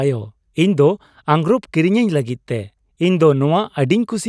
ᱟᱭᱳ ! ᱤᱧ ᱱᱚᱣᱟ ᱟᱸᱜᱨᱚᱯ ᱠᱤᱨᱤᱧᱟᱹᱧ ᱞᱟᱹᱜᱤᱫ ᱛᱮ, ᱤᱧ ᱫᱚ ᱱᱚᱣᱟ ᱟᱹᱰᱤᱧ